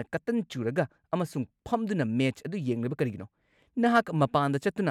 Cotton ꯆꯨꯔꯒ ꯑꯃꯁꯨꯡ ꯐꯝꯗꯨꯅ ꯃꯦꯆ ꯑꯗꯨ ꯌꯦꯡꯂꯤꯕ ꯀꯔꯤꯒꯤꯅꯣ? ꯅꯍꯥꯛ ꯃꯄꯥꯟꯗ ꯆꯠꯇꯨꯅ